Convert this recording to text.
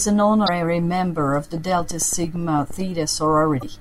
an Honorary member of Delta Sigma Theta sorority.